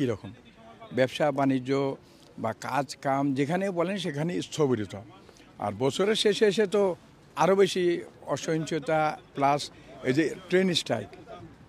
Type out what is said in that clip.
রকম ব্যবসা বাণিজ্য বা কাজ কাম যেখানে বলেন সেখানেই স্থবিরতা আর বছরের শেষে এসে তো আরও বেশি অসহিংসতা প্লাস এই যে ট্রেন স্ট্রাইক